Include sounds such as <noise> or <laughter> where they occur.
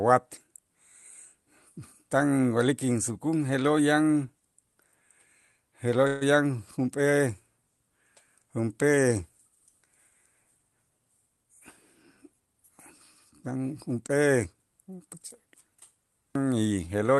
uwawat tan inwa'lik insukun je'lo' yan je'lo' yan junp'ee junp'ee <hesitation> tan junp'ee <noise> <unintelligible> je'lo'